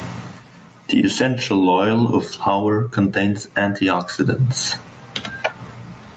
The essential oil of the flower contains antioxidants.